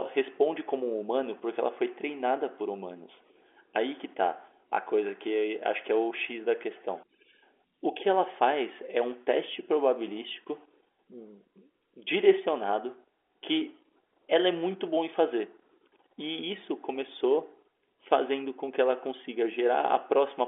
responde como um humano porque ela foi treinada por humanos. Aí que tá a coisa que eu acho que é o X da questão. O que ela faz é um teste probabilístico direcionado que ela é muito boa em fazer. E isso começou fazendo com que ela consiga gerar a próxima